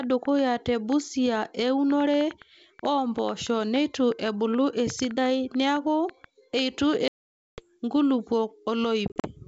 edukuya te Busia eunore oo mpoosho neitu ebulu esidai neeku eitu nkulupuok oloip.